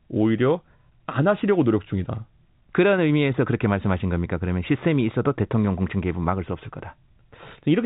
오히려 안 하시려고 노력 중이다. 그런 의미에서 그렇게 말씀하신 겁니까? 그러면 시스템이 있어도 대통령 공천 개입은 막을 수 없을 거다. 이렇게